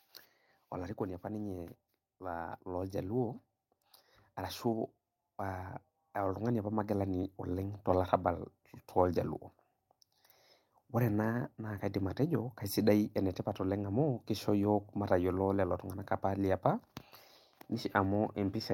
olarikoni apa ninye loljaluo ashu oltungani apa magilani oleng tolarabal toljaluo ,ore ena na kaidim atejo enetipat oleng nisho yiok matayiolo lolo tunganak leapa amu mpishai